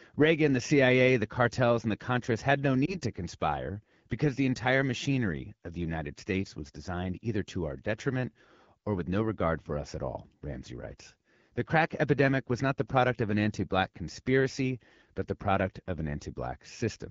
Reagan, the CIA, the cartels, and the Contras had no need to conspire because the entire machinery of the United States was designed either to our detriment or with no regard for us at all, Ramsey writes. The crack epidemic was not the product of an anti black conspiracy, but the product of an anti black system.